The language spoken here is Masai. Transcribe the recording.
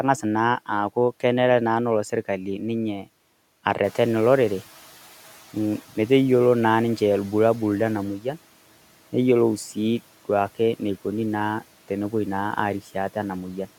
keng'aas na aaaku kenare naa nelo sirikali arreten olorere meteyolo naa ninche irbulabul lenaa moyian neyelou sii duake enekuni naa tenepoi naa arishie ate ena moyian